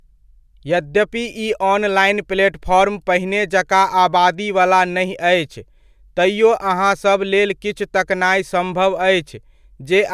यद्यपि ई online platform पहिने जकाँ आबादीवला नहि अछि, तैओ अहाँसभक लेल किछु तकनाय सम्भव अछि, जे